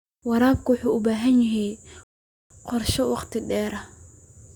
Waraabka waxa uu u baahan yahay qorshe wakhti dheer ah.